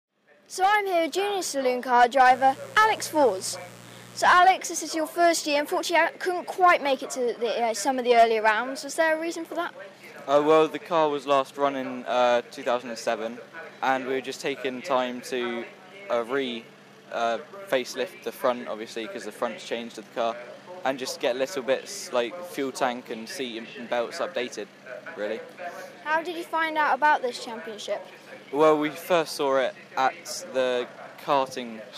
So I'm here with junior saloon car driver Alex Fores. So Alex, this is your first year. Unfortunately, I couldn't quite make it to the, uh, some of the earlier rounds. Was there a reason for that? Uh, well, the car was last run in uh, 2007, and we were just taking time to uh, re uh, facelift the front, obviously, because the front's changed to the car, and just get little bits like fuel tank and seat and belts updated, really. How did you find out about this championship? Well, we first saw it at the karting